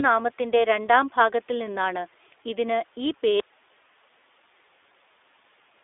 നാമത്തിന്റെ രണ്ടാം ഭാഗത്തിൽ നിന്നാണ് ഇതിന് ഈ പേര്